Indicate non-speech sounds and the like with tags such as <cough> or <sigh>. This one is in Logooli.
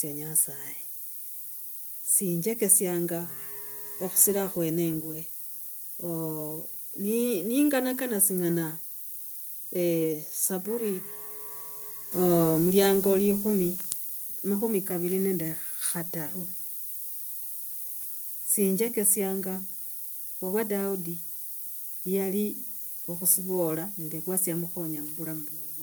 sya nyasaye. Sinjekesianga okhusira khwe ne ngwe ooh ni ninganakana singana <hesitation> saburi omuliango likhumi makhumi kaviri nende khataru sinjekesianga ovwa oaudi yali okhusivola nende vwa syamukhonya muvulamu vwive